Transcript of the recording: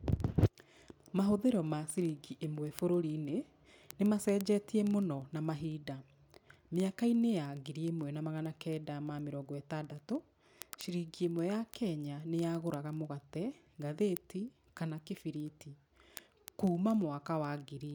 Mahũthĩro ma ciringi ĩmwe bũrũri-inĩ nĩ macenjetie mũno na mahinda. Mĩaka-inĩ ya ngiri ĩmwe na magana kenda ma mĩrongo ĩtandatũ, ciringi ĩmwe ya Kenya nĩ yagũraga mũgate, ngathĩti kana kĩbiriti. Kuuma mwaka wa ngiri